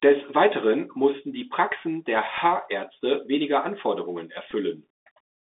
Des Weiteren mussten die Praxen der H-Ärzte weniger Anforderungen erfüllen.